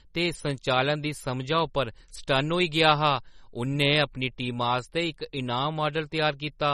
ते संचालन दी समझा उप्पर सटन्न होई गेआ हा। उʼन्नै अपनी टीमा आस्तै इक इनाम माडल त्यार कीता।